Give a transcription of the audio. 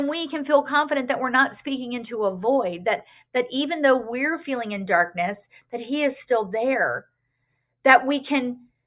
we can feel confident that we're not speaking into a void that that even though we're feeling in darkness that he is still there that we can